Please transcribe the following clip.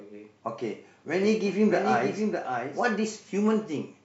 okay when he give him the eyes what this human think